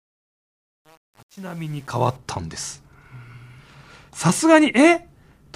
時代のような街並みに変わったんですさすがにえ